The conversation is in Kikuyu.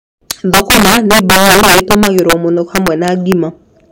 Sukuma wiki nĩ mboga ĩrĩa ĩtũmagĩrũo mũno hamwe na ugali.